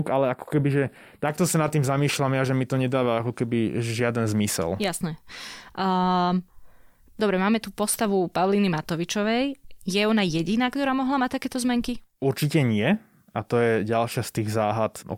ale ako keby, že takto sa nad tým zamýšľam ja, že mi to nedáva ako keby žiaden zmysel. Jasné. Uh, dobre, máme tu postavu Pavliny Matovičovej. Je ona jediná, ktorá mohla mať takéto zmenky? Určite nie. A to je ďalšia z tých záhad